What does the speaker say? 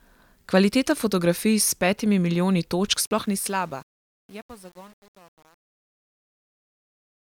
Kvaliteta fotografij s petimi milijoni točk sploh ni slaba, je pa zagon fotoaparata skoraj neznosno počasen.